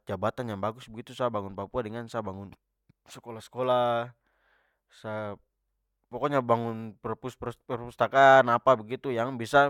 jabatan yang bagus begitu sa bangun papua dengan sa bangun sekolah-sekolah, sa pokoknya bangun perpustakaan apa begitu yang bisa